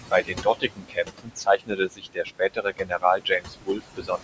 Bei den dortigen Kämpfen zeichnete sich der spätere General James Wolfe besonders